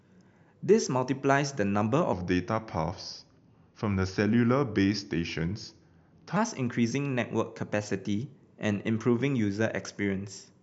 this multiplies the number of data paths from the cellular base stations thus increasing network capacity and improving user experience